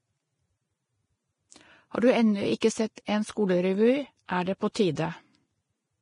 Har du ennå ikke sett en skolerevy, er det på tide.